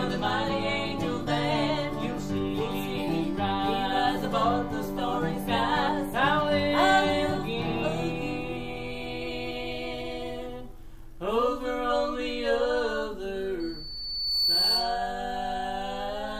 outside.